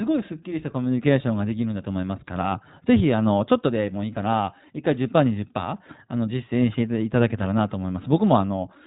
ごいスッキリしたコミュニケーションができるんだと思いますから、ぜひ、あの、ちょっとでもいいから、1回10%、20%、あの、実践していただけたらなと思います。僕もあの、